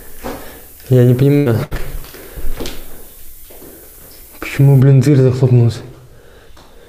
Я не понимаю. Почему, блин, дверь захлопнулась?